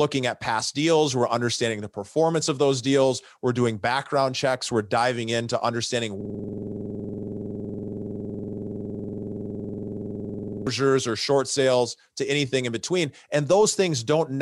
looking at past deals. We're understanding the performance of those deals. We're doing background checks. We're diving into understanding foreclosures or short sales to anything in between. And those things don't